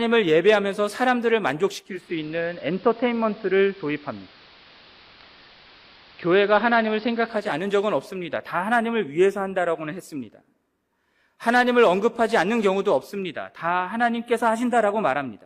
예배하면서 사람들을 만족시킬 수 있는 엔터테인먼트를 도입합니다. 교회가 하나님을 생각하지 않은 적은 없습니다. 다 하나님을 위해서 한다라고는 했습니다. 하나님을 언급하지 않는 경우도 없습니다. 다 하나님께서 하신다라고 말합니다.